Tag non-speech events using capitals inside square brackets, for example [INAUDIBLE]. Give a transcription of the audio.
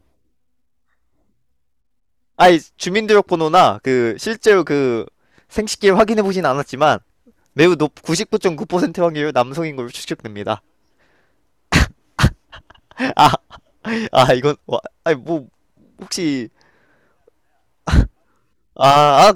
아이, 주민등록번호나 그, 실제로 그 생식기 확인해 보진 않았지만, 매우 높, 99.9% 확률 남성인 걸로 추측됩니다. [LAUGHS] 아, 아, 이건, 와, 아니, 뭐, 혹시, 아, 아,